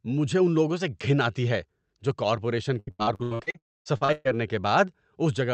مجھے ان لوگوں سے گھن آتی ہے جو کارپوریشن کے کارکنوں کے صفائی کرنے کے بعد اس جگہ